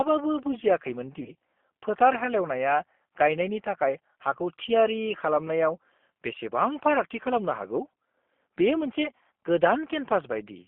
माब्लाबाबो बुजियाखैमोन दि फोथार हालेवनाया गायनायनि थाखाय हाखौ थियारि खालामनायाव बेसेबां फारागथि खालामनो हागौ। बेयो मोनसे गोदान केनभास बायदि!